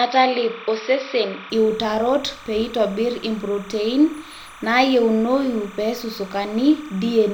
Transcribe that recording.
talip osesen iutarot peitobir impurotein naayieunoyu pesusukani DNA.